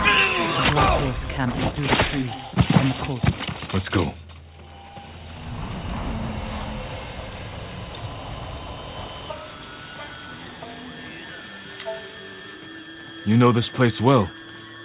know this place well.